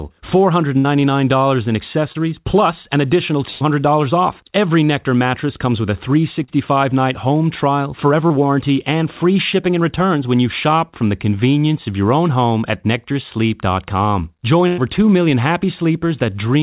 $499 in accessories plus an additional $200 off. Every Nectar mattress comes with a 365 night home trial, forever warranty, and free shipping and returns when you shop from the convenience of your own home at nectarsleep.com. Join over 2 million happy sleepers that dream